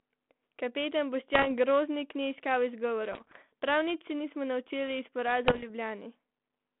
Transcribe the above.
Kapetan Boštjan Groznik ni iskal izgovorov: "Prav nič se nismo naučili iz poraza v Ljubljani.